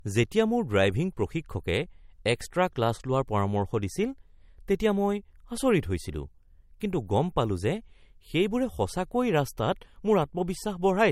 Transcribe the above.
যেতিয়া মোৰ ড্ৰাইভিং প্ৰশিক্ষকে এক্সট্ৰা ক্লাছ লোৱাৰ পৰামৰ্শ দিছিল তেতিয়া মই আচৰিত হৈছিলোঁ। কিন্তু গম পালোঁ যে সেইবোৰে সঁচাকৈ ৰাস্তাত মোৰ আত্মবিশ্বাস